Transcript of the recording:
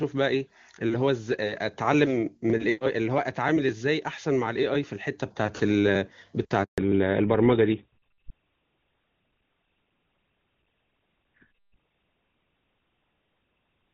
اشوف بقى ايه اللي هو إز... اتعلم من الاي اي اللي هو اتعامل ازاي احسن مع الاي اي في الحتة بتاعت ال... بتاعت ال... البرمجة دي